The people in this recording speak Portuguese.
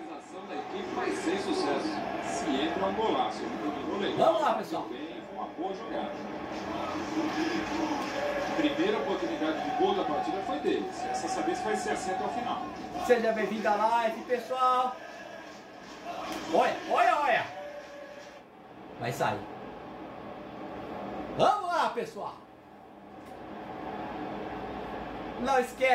finalização da equipe vai ser sucesso. Se entra um golaço. Né? Vamos lá, pessoal. Uma boa jogada. Primeira oportunidade de gol da partida foi deles. Essa saber se vai ser assim até o final. Seja bem-vindo à live, pessoal. Olha, olha, olha. Vai sair. Vamos lá, pessoal. Não esquece,